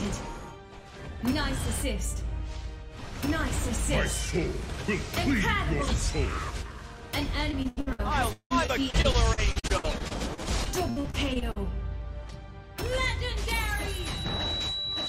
Nice assist. Nice assist. Incredible. An enemy hero I'll, has been I'm defeated. a killer angel. Double KO. Legendary.